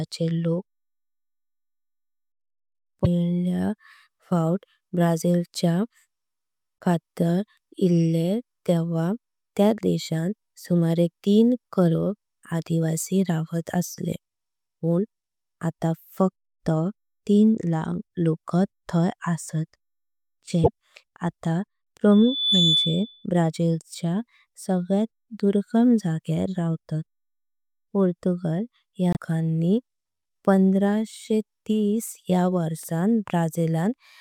लोक पयल्या फाव्त ब्राझील। च्या काथार इल्ले तेव्हा त्या देशान सुमारें तीन कोटि आदिवासी। रावत असले पण आता फक्त तीन लाख लोकांत थाय। आसात जे आता प्रमुख म्हणजे ब्राझील च्या सगळ्यात दुर्गम। जाग्यार रवतात पुर्तगाल या लोकांनी पंधराशेटीस या। वारसां ब्राझील लां